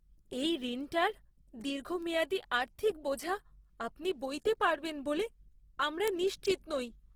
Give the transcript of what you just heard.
এই ঋণটার দীর্ঘমেয়াদি আর্থিক বোঝা আপনি বইতে পারবেন বলে আমরা নিশ্চিত নই।